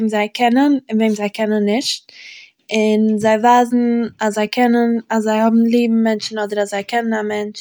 וועם זיי קענען און וועם זיי קענען נישט, און זיי ווייזן אז זיי קענען אז זיי האבן ליב מענטשען אדער זיי קענען א מענטש